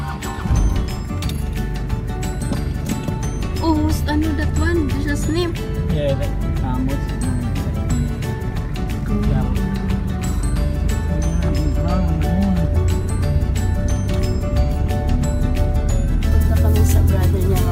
ano that one? Jesus name? Yeah, that's uh, most. Uh, yeah. Mm -hmm. yeah.